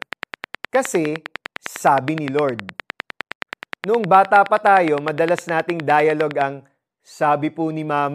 Kasi, sabi ni Lord. Noong bata pa tayo, madalas nating dialogue ang sabi po ni Mama